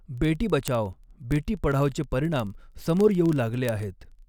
बेटी बचाओ, बेटी पढ़ाओ चे परिणाम समोर येऊ लागले आहेत.